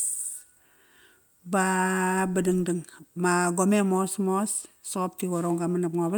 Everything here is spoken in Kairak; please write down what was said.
Ba, ba dangdang, ma gome mosmos soqop ti qoir aung ga man nap